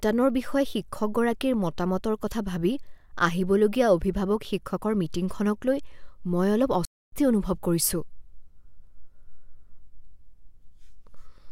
সন্তানৰ বিষয়ে শিক্ষকগৰাকীৰ মতামতৰ কথা ভাবি আহিবলগীয়া অভিভাৱক শিক্ষকৰ মিটিঙখনকলৈ মই অলপ অস্বস্তি অনুভৱ কৰিছোঁ।